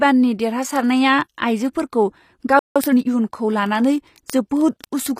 तालिबाननि देरहासारनाया आइजोफोरखौ गावसोरनि इयुनखौ लानानै जोबोद उसु